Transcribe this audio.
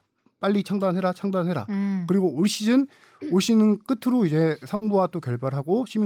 빨리 창단해라, 창단해라. 음. 그리고 올 시즌 올 시즌 끝으로 이제 상무와 또 결별하고